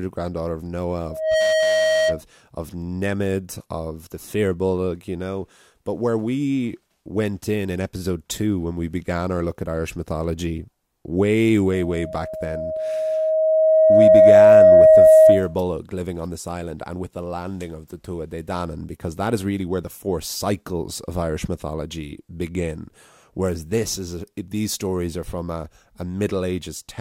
the granddaughter of Noah, of Partholon, of of Nemed, of the Fir Bolg, you know. But where we went in in episode two when we began our look at Irish mythology, way, way, way back then, we began with the Fir Bolg living on this island and with the landing of the Tuatha De Danann, because that is really where the four cycles of Irish mythology begin. Whereas this is a, these stories are from a, a Middle Ages